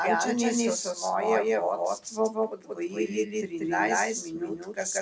Ljubljančani so svoje vodstvo podvojili trinajst minut